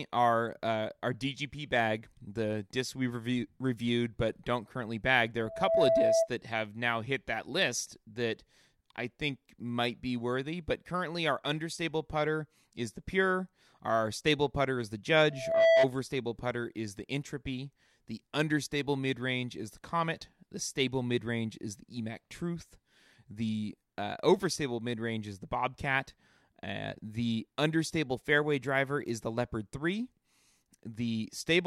our uh, our DGP bag, the disc we review, reviewed but don't currently bag, there are a couple of discs that have now hit that list that I think might be worthy. But currently, our understable putter is the Pure, our stable putter is the Judge, our overstable putter is the Entropy, the understable mid range is the Comet, the stable mid range is the EMAC Truth. The uh, overstable mid range is the Bobcat. Uh, the understable fairway driver is the Leopard 3. The stable